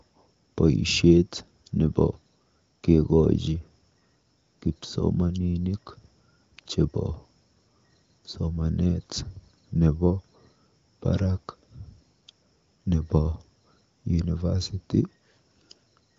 boisiet nebo kekochi kipsomaninik chebo somanet nebo barak nebo University